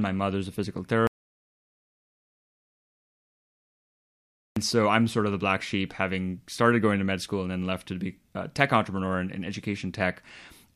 my mother is a physical therapist, And so I'm sort of the black sheep having started going to med school and then left to be a tech entrepreneur in, in education tech.